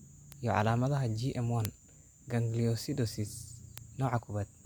iyo calaamadaha GM1 gangliosidosis nooca kowad?